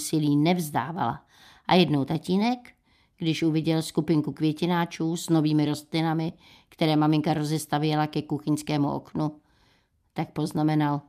úsilí nevzdávala a jednou tatínek když uviděl skupinku květináčů s novými rostlinami, které maminka rozestavěla ke kuchyňskému oknu, tak poznamenal.